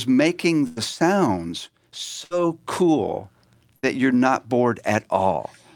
making the sounds so cool that you're not bored at all